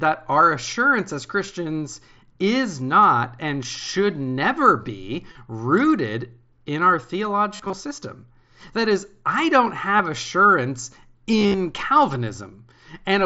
that our assurance as Christians is not and should never be rooted in our theological system. That is, I don't have assurance in Calvinism, and a